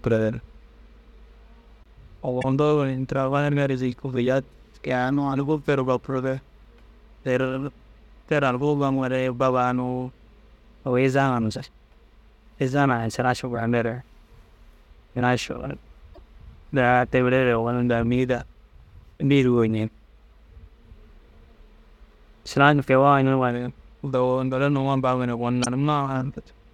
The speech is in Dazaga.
rukurere agu undoo ini tira gonirigaar jii kûi gijat ke a unnu aliguu per bapuro re teruu per aliguu baŋore bab a unnu izaa ŋa nusurug. Izaa na širaš burayindiere širanš daa te mire ogon daa minida biyir goyi ñeŋg. Širanš ni kei wawu ñenugore dago noore numa baŋoore gonim laa numa ŋa